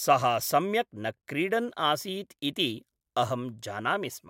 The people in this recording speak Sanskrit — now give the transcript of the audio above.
सः सम्यक् न क्रीडन् आसीत् इति अहं जानामि स्म।